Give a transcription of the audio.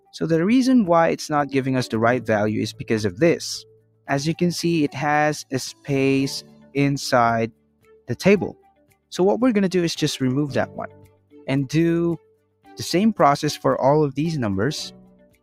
So the reason why it's not giving us the right value is because of this. As you can see, it has a space inside the table. So what we're going to do is just remove that one and do the same process for all of these numbers.